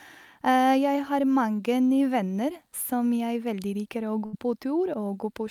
Jeg har mange ny venner som jeg veldig liker å gå på tur og gå på